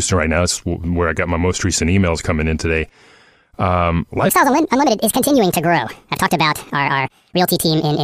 Houston right now. That's where I got my most recent emails coming in today. Um, Lifestyles Unlimited is continuing to grow. I've talked about our, our realty team in, in